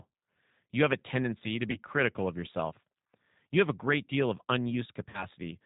You have a tendency to be critical of yourself you have a great deal of unused capacity,